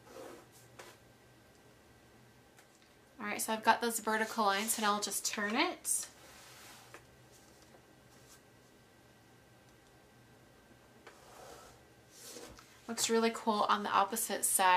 All right, so I've got those vertical lines and I'll just turn it. Looks really cool on the opposite side